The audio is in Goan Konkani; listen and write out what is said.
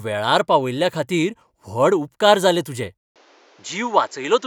वेळार पावयल्ल्याखातीर व्हड उपकार जाले तुजे. जीव वाचयलो